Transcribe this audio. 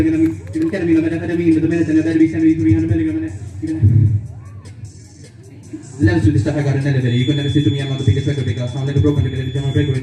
I can't enough, even if I not even if I am not enough, the if I can't enough, even if I can't loves with the stuff I got in elevator. You could never say to me I'm not the biggest record breaker. I sound like a broken record every time I break a record.